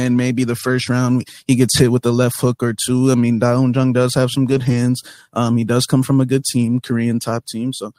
Maybe the first round he gets hit with a left hook or two. I mean, Dawoon Jung does have some good hands. Um, he does come from a good team, Korean top team. So